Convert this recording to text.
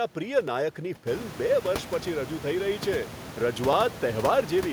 પ્રિય નાયકની ફિલ્મ બે વર્ષ પછી રજૂ થઈ રહી છે, રજૂઆત તહેવાર જેવી